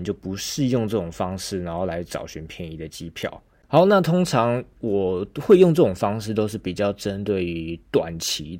就不适用这种方式，然后来找寻便宜的机票。好，那通常我会用这种方式，都是比较针对于短期